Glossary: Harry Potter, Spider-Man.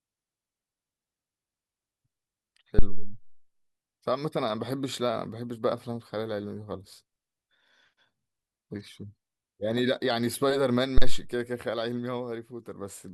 حلو بس عامة انا ما بحبش لا ما بحبش بقى افلام الخيال العلمي دي خالص وش يعني لا يعني سبايدر مان ماشي كده كده خيال علمي هو هاري بوتر بس